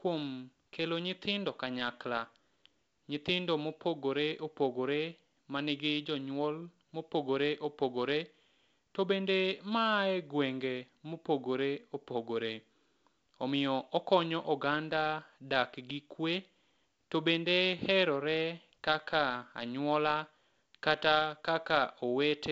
kuom kelo nyithindo kanyakla, nyithindo mopogore opogore manigi jonyuol mopogore opogore, to bende maa e gwenge mopogore opogore. Omiyo okonyo oganda dak gi kwe, to bende herore kaka anyuola kata kaka owete